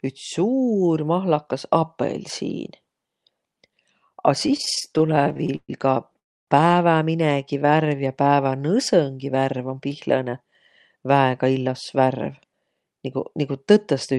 üts suur mahlakas apõlsiin. A sis tulõ viil ka pääväminengi värv ja päävänõsõngi värv om pihlõnõ. Väega illos värv. Nigu tõtõstõ